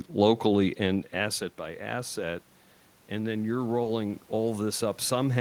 locally and asset by asset. And then you're rolling all this up somehow.